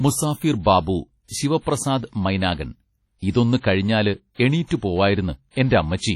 മുസാഫിർ ബാബു ശിവ പ്രസാദ് മൈനാഗൻ ഇതൊന്ന് കഴിഞ്ഞാല് എണീറ്റ് പോവായിരുന്ന് എന്റെ അമ്മച്ചീ